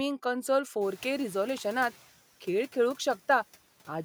console four K रिझोल्यूशनांत खेळ खेळूंक शकता